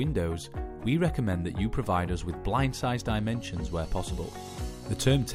windows, we recommend that you provide us with blind size dimensions where possible. The term